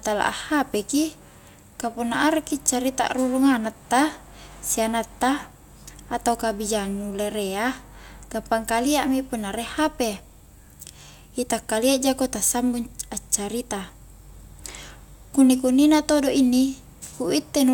tala a hp ki ka punna arakki carita a'rurung anak ta, sianak ta, atau bijang nu lere a, gampang kalia mi punna rie hp, itak kalia jako ta sambung a'carita, kunni-kunni na todo inni ku itte nu